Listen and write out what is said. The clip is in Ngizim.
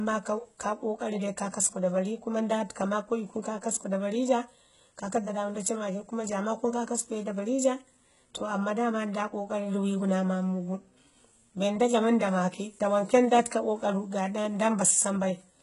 maakau, kaa ƙoƙari dai kaakas ku da bari kuma nda təka maakau ii kunu kaakasku da bari ja, kaakasku da daama nda cimi ashirə kunma ja maakon kaakas ku ye da bari ja to nda ƙoƙari rawi gu naa maamu gu, be nda dlamən nda maaki, tawanke nda təka ƙoƙaru gaaɗa nda basu sam bai.